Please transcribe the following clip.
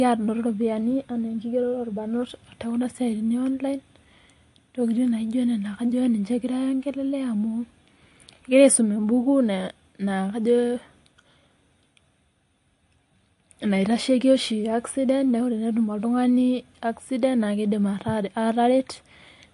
anoto iropiyiani, anaa enkigeroto orbanot tekuna siaitin e online, intokiting naijo nena kajo ninche egirai ai ongelelea amu egira aisum ebuku na kajo enaitasheki oshi sidan neku tenetum oltung'ani accident, na kidim ataret.